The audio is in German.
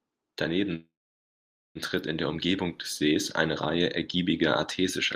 Daneben tritt in der Umgebung des Sees eine Reihe ergiebiger artesischer